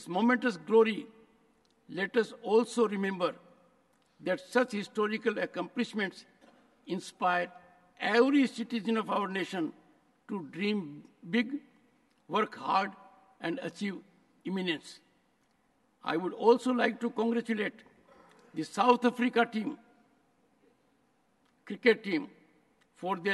momentous glory, let us also remember that such historical accomplishments inspire every citizen of our nation to dream big, work hard, and achieve eminence. I would also like to congratulate the South Africa team, cricket team, for their